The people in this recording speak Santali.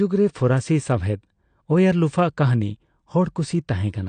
ᱨᱮ ᱯᱷᱚᱨᱟᱥᱤ ᱥᱟᱸᱣᱦᱮᱫ ᱳᱭᱟᱨᱞᱩᱯᱷᱚ ᱟᱜ ᱠᱟᱹᱦᱱᱤ ᱦᱚᱲ ᱠᱩᱥᱤ ᱛᱟᱦᱮᱸ ᱠᱟᱱᱟ